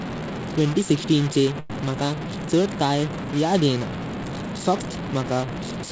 विस सोलाचे मला कणेएक थोडक्यात आठोवन येत नाय। फक्त मला